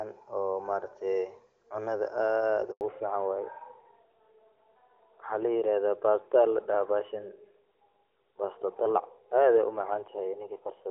oo maarakte cunada aad ogufican waye, waxa layiraxda pasta aya ladaxa baxashan, pasta dalac aad umacantaxay ninki karsado,